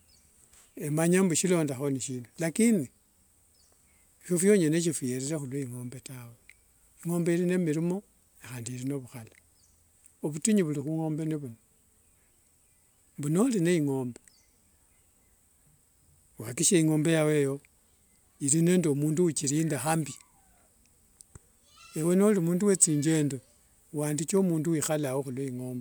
nemanya mbu shilondaho neshina lakini evo vyong'one shivierere hulwo ing'ombe tawe, ing'ombe iri ne mirimo nihandi iri novuhala, ovutinyu vuli hung'ombe novuno; ambu noli ne ing'ombe, wakikishie mbu ing'ombe yao eyo iri nende mundu uchirinda ambii,, ewe noli mundu we tsingendo wandiche mundu wihala ao hulwo ing'ombe,